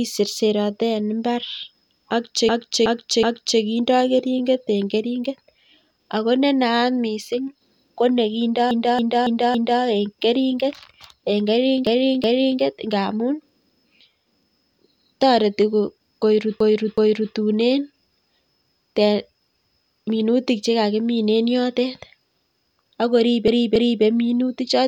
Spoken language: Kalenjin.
chekiserserote en imbaar ak chekindo keringet ako nenaat missing konekindoo en keringeet ngamun toretii korutunen minutiik chekakimin en yotet ak koribe minutichoton